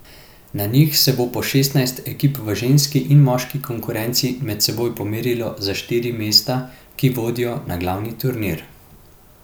Na njih se bo po šestnajst ekip v ženski in moški konkurenci med seboj pomerilo za štiri mesta, ki vodijo na glavni turnir.